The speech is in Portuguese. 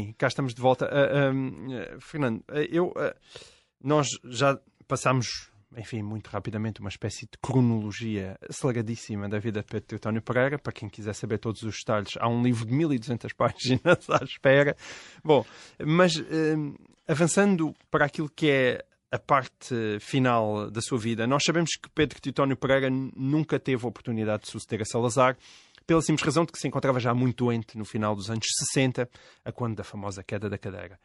cá estamos de volta. Uh, ah, um, Fernando, ah, eu, ah, nós já passámos enfim, muito rapidamente, uma espécie de cronologia aceleradíssima da vida de Pedro António Pereira. Para quem quiser saber todos os detalhes, há um livro de 1200 páginas à espera. Bom, mas avançando para aquilo que é a parte final da sua vida, nós sabemos que Pedro Titónio Pereira nunca teve a oportunidade de suceder a Salazar, pela simples razão de que se encontrava já muito doente no final dos anos 60, a quando da famosa queda da cadeira.